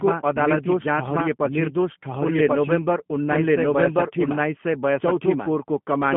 अदालती जाँचमा निर्दोष ठहरिएपछि उनले नोभेम्बर उन्नाइस सय बयसट्ठीमा